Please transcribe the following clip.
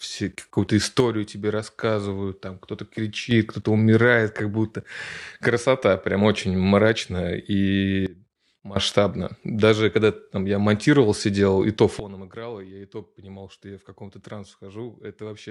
все какую-то историю тебе рассказывают, там кто-то кричит, кто-то умирает, как будто красота, прям очень мрачно и масштабно. Даже когда там, я монтировал, сидел, и то фоном играл, я и то понимал, что я в каком-то транс вхожу. Это вообще,